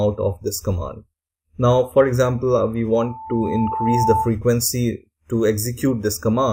out of this command now, for example, uh, we want to increase the frequency to execute this command.